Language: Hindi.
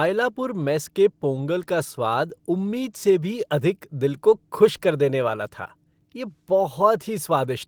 मायलापुर मेस के पोंगल का स्वाद उम्मीद से भी अधिक दिल को खुश कर देने वाला था। यह बहुत ही स्वादिष्ट